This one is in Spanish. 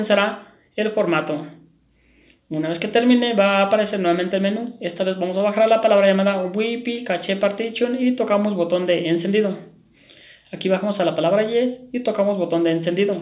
comenzará el formato. Una vez que termine va a aparecer nuevamente el menú. Esta vez vamos a bajar a la palabra llamada WIPI Cache Partition y tocamos botón de encendido. Aquí bajamos a la palabra Yes y tocamos botón de encendido.